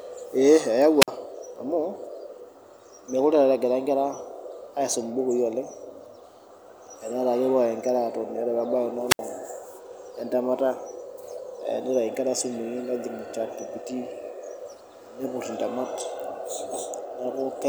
Ee neyawua amu meekure taata egira nkera aisum mbukui oleng etaa kepuo ake nkera aatoni ore pee ebau Ina olong, entemata , nitayu nkera simui nejing Chatgpt, nepur ntemat, neeku